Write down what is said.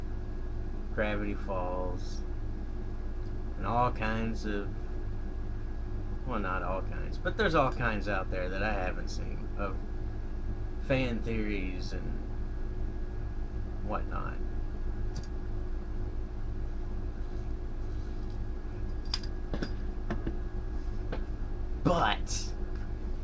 Gravity Falls and all kinds of well not all kinds but there's all kinds out there that i haven't seen of fan theories and whatnot but